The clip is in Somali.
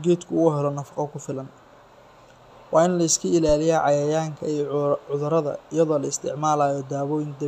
geedku u helo nafaqo ku filan. Waa in la iska ilaaliyaa cayayaanka iyo cudurrada iyadoo la isticmaalayo dawooyin